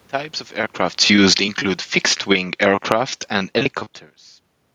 types of aircraft used include fixed-wing aircraft and helicopters.